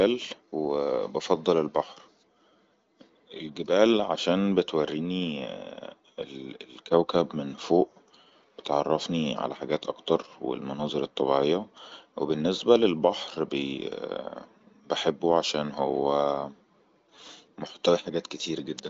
وبفضل البحر الجبال عشان بتوارينيءء الكوكب من فوء وبتعرفني على حاجات اكتر والمناظر الطبعية وبالنسبة للبحر بييء بحبه عشان هو محتوي حاجات كتير جدا